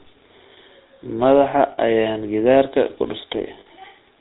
Madaxa ayaan gidaarka ku dhuftay